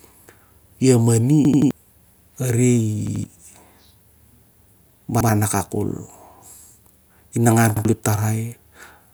I a mani a re i baran akak kol i nangan kolep tarai